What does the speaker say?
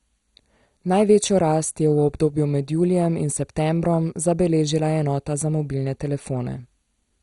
Največjo rast je v obdobju med julijem in septembrom zabeležila enota za mobilne telefone.